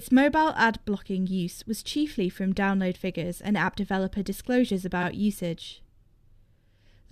mobile ad blocking use was chiefly from download figures and app developer disclosures about usage. The